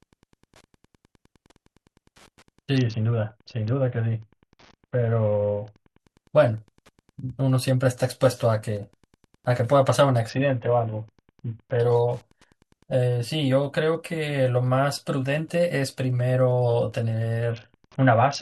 Sí, sin duda, sin duda que sí. Pero bueno, uno siempre está expuesto a que, a que pueda pasar un accidente o algo. Pero eh, sí, yo creo que lo más prudente es primero tener una base.